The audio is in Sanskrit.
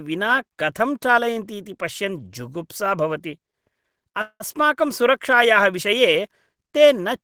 विना कथं चालयन्तीति पश्यन् जुगुप्सा भवति, अस्माकं सुरक्षायाः विषये ते न